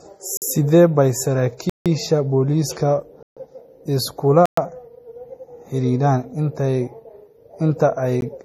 Sidee bay saraakiisha booliisku is kula xidhiidhaan inta ay